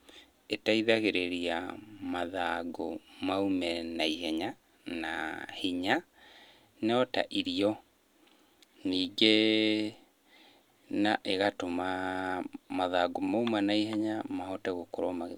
ĩteithagĩrĩria mathangũ maume naihenya na hinya. No ta irio. Ningĩ na ĩgatũma mathangũ mauma naihenya mahote gũkorwo